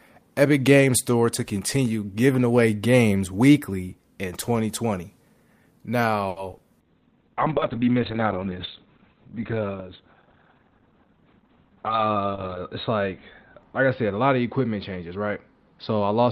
Epic Game Store to continue giving away games weekly in 2020. Now, I'm about to be missing out on this because uh, it's like, like I said, a lot of equipment changes, right? So I lost